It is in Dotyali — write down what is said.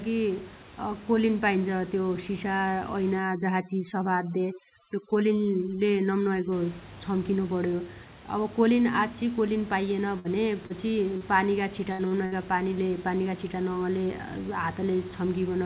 लागि अ कोलिन पाइन्छ त्यो सिसा ऐना जसा चिज सफा अद्दे त्यो कोलिनले नम्नमाइगो छम्किनो पण्यो । अब कोलिन आच्छि कोलिन पाइएन भनेपछि पानीगा छिटा नम्नमाइगा पानीले पानीगा छिटा नङले हातले छम्किबन